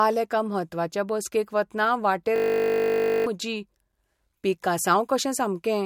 काल एका म्हत्वाचे बसकेक वतना वाटेर म्हजी. पिकासांव कशें सामकें.